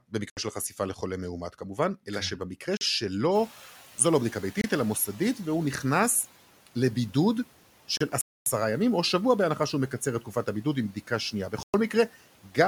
במקרה של חשיפה לחולה מאומת כמובן, אלא כן. שבמקרה שלו, זו לא בדיקה ביתית, אלא מוסדית, והוא נכנס לבידוד של עשרה ימים, או שבוע בהנחה שהוא מקצר את תקופת הבידוד עם בדיקה שנייה. בכל מקרה, גם